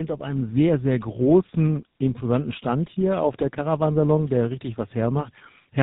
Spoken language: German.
sind auf einem sehr, sehr großen, imposanten Stand hier auf der Caravansalon, der richtig was hermacht. Herr